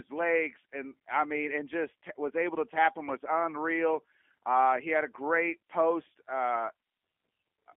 his legs, and I mean, and just t- was able to tap him was unreal. Uh, he had a great post uh,